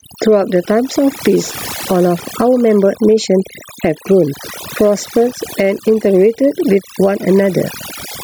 throughout the times of peace all of our member nations have grown prospered and integrated with one another